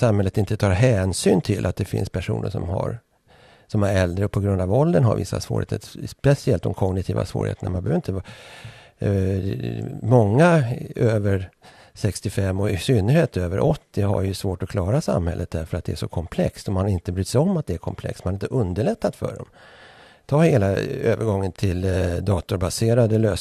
samhället inte tar hänsyn till att det finns personer som har som är äldre och på grund av åldern har vissa svårigheter, speciellt de kognitiva svårigheterna. Man behöver inte vara, eh, många över 65 och i synnerhet över 80 har ju svårt att klara samhället därför att det är så komplext och man har inte brytt sig om att det är komplext. Man har inte underlättat för dem. Ta hela övergången till eh, datorbaserade lösningar